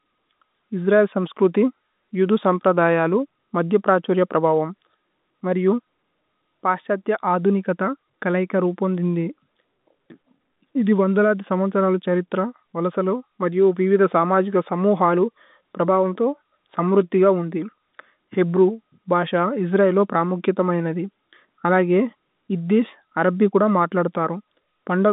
Israeli സമ്സ്ക്രുതി യുധു സമ്പ്രദയലു മധ്യ। പ്രഛുര്യ പ്രഭവമ് മരിയു പാസ്ഛഥ്യ। ആദുനികഥ കലൈക രൂപോന്ധിന്ദി ഇഥി। വന്ദലാദി സമോന്സരലു ഛ്ഹരിത്ര വലസലു। മരിയു വിവേധ സമജിഗ സമ്മുഹലു പ്രഭവമ്തോ। സമ്രുഥിഗ ഉന്ധി ഹേബ്രേവ് ഭാശ। ഇസ്രഏലോ പ്രമുഗ്കിഥമൈനഥി അലഗേ ഇദ്ദിശ്। അരബ്ബി കുദ മാത്ലദതരു